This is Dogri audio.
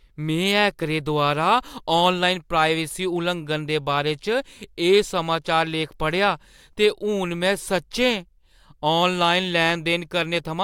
में हैकरें द्वारा ऑनलाइन प्राइवेसी उलंघन दे बारे च एह् समाचार लेख पढ़ेआ ते हून में सच्चैं ऑनलाइन लैन-देन करने थमां